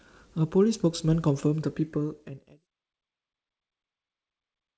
A Police spokesman confirmed the people and added that IT is is being looked into